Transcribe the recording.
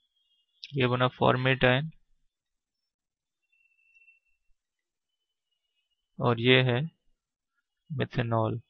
ये बना format ion और ये है मिथेनॉल